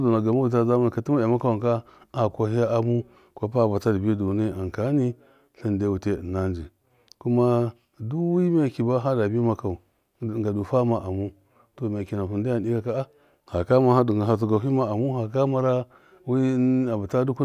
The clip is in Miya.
lya makasu wanka a kwaniya. Amu kwafa aba ta dibi danayi am kani tlin dai wutai ina ji duwi mafyaki ba fa makɔu tɔ makyaki hahu ndiyam dikɔ haka dɔna fa makyaki fima amu samara wi abuta